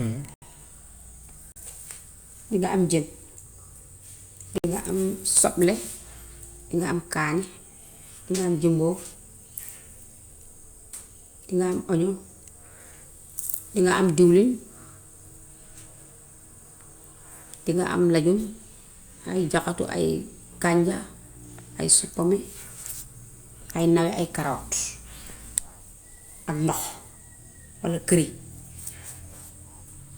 Dina am jën, dina am soble, dina am kaani, dina am jimboo, dina am oño, dina am diwlin, dina am lejum, ay jaxatu, ay kànja, ay suppome, ay nawe ak karoot ak ndox walla këriñ.